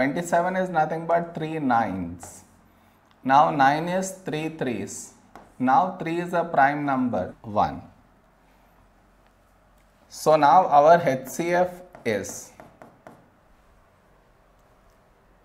27 is nothing but 3 nines. Now 9 is 3 threes. Now 3 is a prime number. 1. So now our HCF is